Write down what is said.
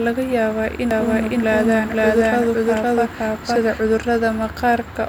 laga yaabaa inay u nuglaadaan cudurrada faafa sida cudurrada maqaarka